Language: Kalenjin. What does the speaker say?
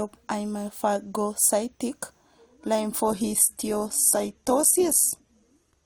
hemophagocytic lymphohistiocytosis?